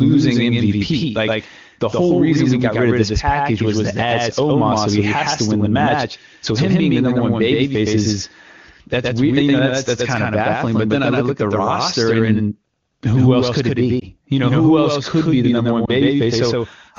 losing MVP. Like the whole reason we got rid of this package was to add to Omos, so he has to win the match. So him being the number one babyface is that's weird. You know, that's that's kind of baffling. But then I look at the roster and, who else could it be? You know, who else could be the number one babyface? So